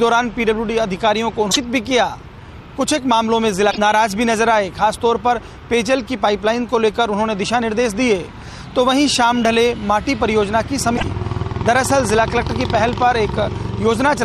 दौरान पीडब्ल्यूडी अधिकारियों को भी किया कुछ एक मामलों में ज़िला नाराज़ भी नजर आए खासतौर पर पेयजल की पाइपलाइन को लेकर उन्होंने दिशा निर्देश दिए तो वहीं शाम ढले माटी परियोजना की समीक्षा दरअसल ज़िला कलेक्टर की पहल पर एक योजना